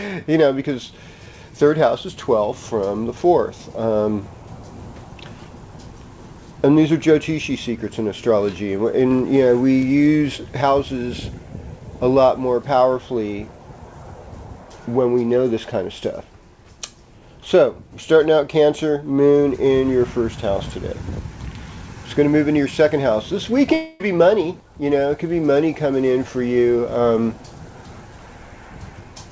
you know, because third house is 12 from the fourth. Um, and these are Jyotishi secrets in astrology. And, and you know, we use houses a lot more powerfully when we know this kind of stuff. So, starting out Cancer, Moon in your first house today. It's going to move into your second house. This weekend be money, you know, it could be money coming in for you. Um,